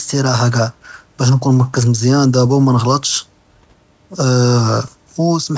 לִאִסְתִרָאחָה קַע בַּאש נְכוּן מְרַכְּז מְזְיָּאן דָאבָּה וּמַנְעְ'לָטְש, וְאִסְמַחְלִי